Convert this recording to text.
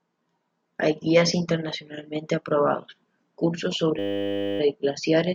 Hay guías internacionalmente aprobados, cursos sobre glaciares